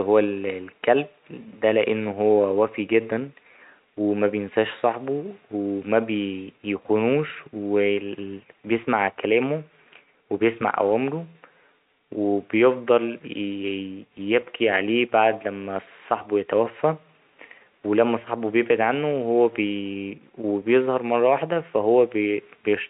هو الكلب ده لأنه هو وفي جدا ومبينساش صاحبه ومبيخونوش وبيسمع كلامه وبيسمع أوامره وبيفضل يي ـ يبكي عليه بعد لما صاحبه يتوفى ولما صاحبه بيبعد عنه وهو بي ـ وبيظهر مرة واحدة فا هو